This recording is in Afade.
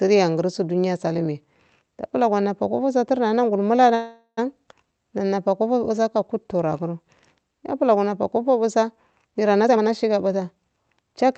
siriyan gursu dunasalmi takulagamma kofoso turlanagu muladan uzaku kutturowa guro nafulane nagakafoso uzan nyira nazaya mushira uza chakla